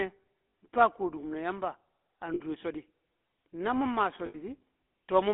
nfaa kodukum na yamba an dure shodi. Na mun ma shode di to mun